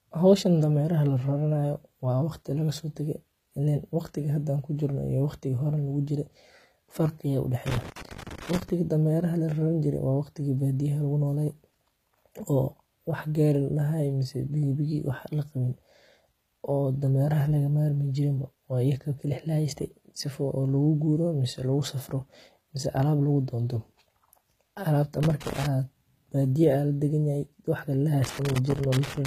Hawshin dameraha la raraaayo. Waa waqti lagu soo tagay inaan waqtigii haddan ku jirno iyo waqtigii horran wuu jirey, farkiyo u dhexeeya. Waqtiga daameya rahay la run jiray waa waqtigii badiyaa ah wuxuu noolay oo wax gaari ah lahaa, ayaa maanta bigi bigiyo laqab ahan oo daameya raxo lagama armo jiro. Waa ikakale xilaayistey sifoo loogu guuro mis lagu safrado alaab lagu doonto alaabta. Markay aad badiyaa aad deganyahay, wax ka laheystay muujin waa la run